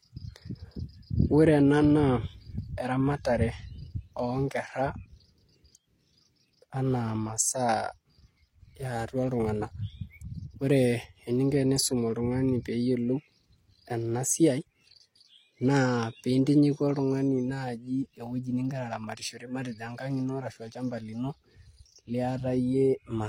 Ore ena naa eramatare oonkerra enaa imasaa eatua iltung'anak ore eninko piisum oltung'ani pee eyiolou ena siai naa pee intinyiku oltung'ani naaji ewueji nigira aramatishore matejo enkang' ino ashu olchamba lino liatayie